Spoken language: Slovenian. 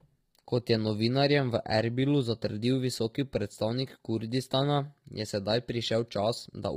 Kot je novinarjem v Erbilu zatrdil visoki predstavnik Kurdistana, je sedaj prišel čas, da